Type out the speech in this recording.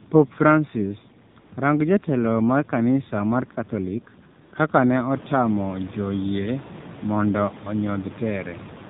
Pope Francs: Rang' jatelo mar kanisa mar catholic kaka ne otamo jo yie mondo onyodh tere